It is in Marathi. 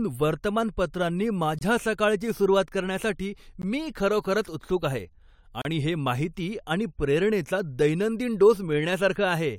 वर्तमानपत्रानी माझ्या सकाळची सुरुवात करण्यासाठी मी खरोखरच उत्सुक आहे आणि हे माहिती आणि प्रेरणेचा दैनंदिन डोस मिळण्यासारखं आहे.